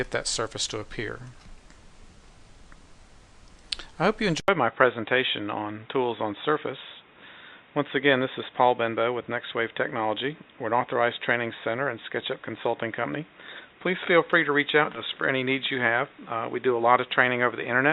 get that surface to appear. I hope you enjoyed my presentation on tools on Surface. Once again, this is Paul Benbow with Next Wave Technology. We're an authorized training center and SketchUp consulting company. Please feel free to reach out us for any needs you have. Uh, we do a lot of training over the internet